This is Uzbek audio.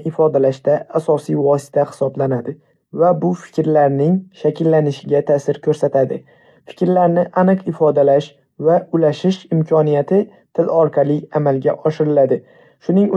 ifodalashda asosiy vosita hisoblanadi va bu fikrlarning shakllanishiga ta'sir ko‘rsatadi. Fikrlarni aniq ifodalash va ulashish imkoniyati til orqali amalga oshiriladi. Shuning